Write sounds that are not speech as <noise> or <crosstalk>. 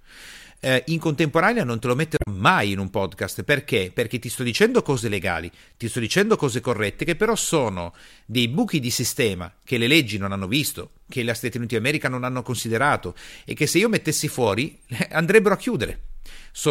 Eh, in contemporanea non te lo metterò mai in un podcast perché? Perché ti sto dicendo cose legali, ti sto dicendo cose corrette che però sono dei buchi di sistema che le leggi non hanno visto, che gli Stati Uniti d'America non hanno considerato e che se io mettessi fuori <laughs> andrebbero a chiudere sono